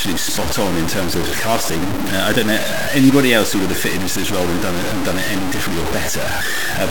spot on in terms of casting. Uh, I don't know anybody else who would have fitted into this role and done it and done it any differently or better. Uh,